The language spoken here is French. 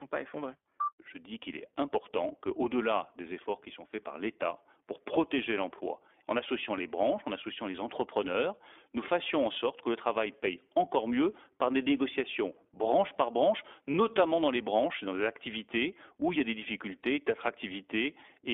pas effondrées. Je dis qu'il est important qu'au-delà des efforts qui sont faits par l'État, pour protéger l'emploi, en associant les branches, en associant les entrepreneurs, nous fassions en sorte que le travail paye encore mieux par des négociations branche par branche, notamment dans les branches, dans les activités où il y a des difficultés d'attractivité et